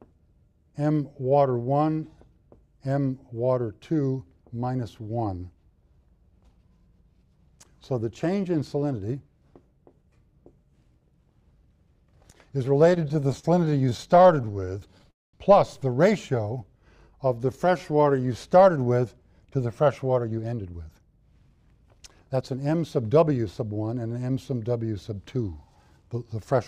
m water 1, m water 2 minus 1. So the change in salinity is related to the salinity you started with plus the ratio of the fresh water you started with to the fresh water you ended with. That's an m sub w sub 1 and an m sub w sub 2, the, the fresh